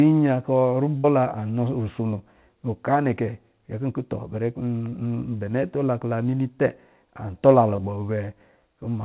nya kɔ̄ kɔ̄ rabɔ la anɔ rusono oka nnɛ kɛ, kɛ kɔ̄ nkɔ̄ tɔ bɛri kɔ̄ nbɛnɛ ata la kɔ̄ la nni tɛ antɔ la lugba bɔ bɛ kɔ̄ nma